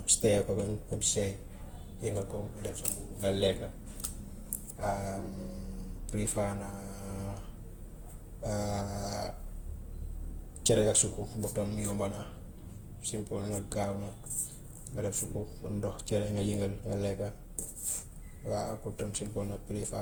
seeyal ko ba ba mu seey, yëngal ko def sa mburu nga lekka. prefer naa cere ak suukar boobu tam yomba na, simple na, gaaw na, nga def suukar, ndox cere nga yëngal, nga lekka, waaw boobu tam simple na prefer